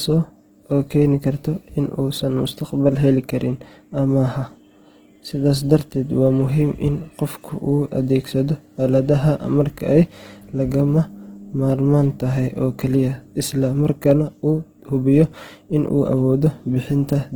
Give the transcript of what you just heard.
oo keeni karta in uusan mustaqbalka heli karin amaah kale. Sidaas darteed, waa muhiim in qofku uu adeegsado aaladahaan marka ay lagama maarmaan tahay oo kaliya, isla markaana uu hubiyo in uu awoodo bixinta